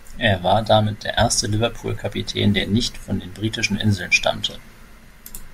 Er war damit der erste Liverpool-Kapitän, der nicht von den Britischen Inseln stammte.